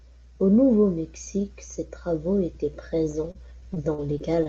Au Nouveau-Mexique, ses travaux étaient présents dans les galeries